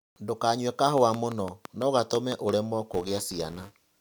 Ndũkananyue kahũa mũno; no gatũme ũremwo kũgĩa ciana.